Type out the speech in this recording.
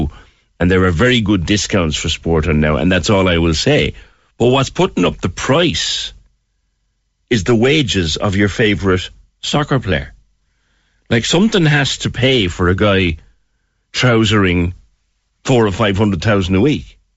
and there are very good discounts for sport on now, and that's all I will say. But what's putting up the price is the wages of your favorite soccer player. Like something has to pay for a guy trousering four or five hundred thousand a week.